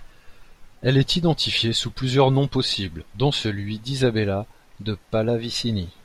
Elle est identifiée sous plusieurs noms possibles, dont celui d'Isabella de Pallavicini.